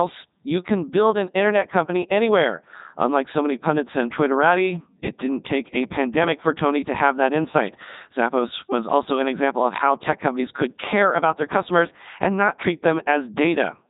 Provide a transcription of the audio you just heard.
else you can build an internet company anywhere. Unlike so many pundits and Twitterati, it didn't take a pandemic for Tony to have that insight. Zappos was also an example of how tech companies could care about their customers and not treat them as data,